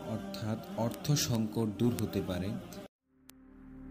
অর্থাৎ অর্থ সংকট দূর হতে পারে